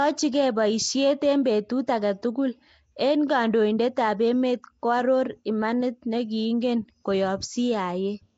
"Kokikochikei bayisyeet en betut agetukul , en kandoindetab emeet koaroor imaniit nekingeen koyaab CIA."